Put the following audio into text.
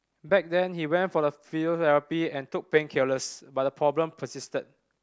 back then he went for a physiotherapy and took painkillers but the problem persisted